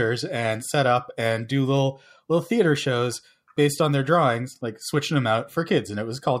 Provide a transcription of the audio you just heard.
and set up and do little little theater shows based on their drawings, like switching them out for kids. And it was called